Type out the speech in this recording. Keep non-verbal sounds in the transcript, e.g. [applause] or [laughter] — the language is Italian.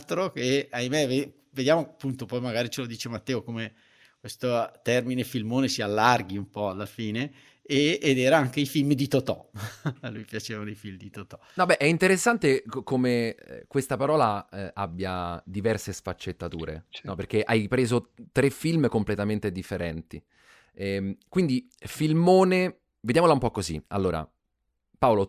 altro che, ahimè, vediamo appunto, poi magari ce lo dice Matteo come questo termine filmone si allarghi un po' alla fine ed era anche i film di Totò. [laughs] A lui piacevano i film di Totò. No, beh, è interessante co- come eh, questa parola eh, abbia diverse sfaccettature, certo. no? perché hai preso tre film completamente differenti. E, ehm, quindi filmone, vediamola un po' così. Allora, Paolo,